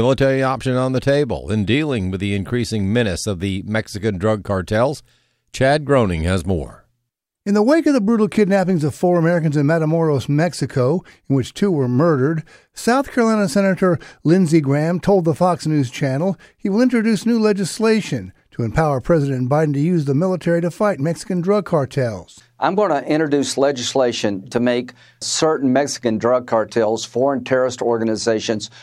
military option on the table in dealing with the increasing menace of the Mexican drug cartels. Chad Groening has more. In the wake of the brutal kidnappings of four Americans in Matamoros, Mexico, in which two were murdered, South Carolina Senator Lindsey Graham told the Fox News channel he will introduce new legislation to empower President Biden to use the military to fight Mexican drug cartels. I'm going to introduce legislation to make certain Mexican drug cartels foreign terrorist organizations